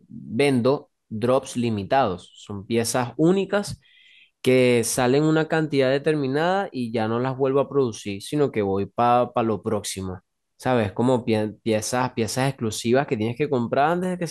vendo drops limitados, son piezas únicas que salen una cantidad determinada y ya no las vuelvo a producir, sino que voy para lo próximo, ¿sabes? Como pie- piezas, piezas exclusivas que tienes que comprar antes de que